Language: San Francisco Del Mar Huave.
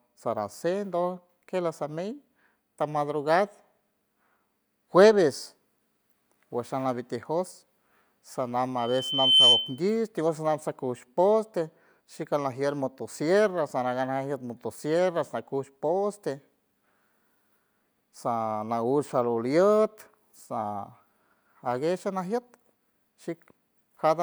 sara sen kej kelasamey ta madrugad jueves, wesh shan labitie jos sanam a ves nam sa ondiuck tios nasakush pots shik alnajier motosierra sarangan najiet motosierra nacush poste sa naush saloliet sa ajguey sanajiet shik cada